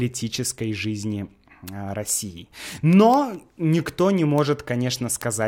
политической жизни а, России. Но никто не может, конечно, сказать